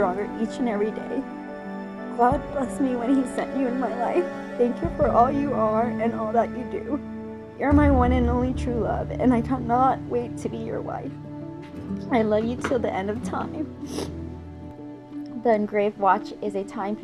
stronger each and every day. God bless me when He sent you in my life. Thank you for all you are and all that you do. You're my one and only true love, and I cannot wait to be your wife. I love you till the end of time. The engraved watch is a timepiece